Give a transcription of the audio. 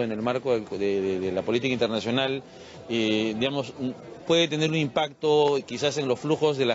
en el marco de, la política internacional, eh, digamos, puede tener un impacto quizás en los flujos de,